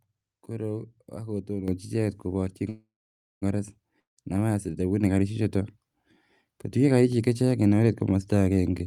koreyu akotononchi icheket koborchin kora nafas nebune karisiek chuton, kotuiyo karisiek chechang en oret komosta agenge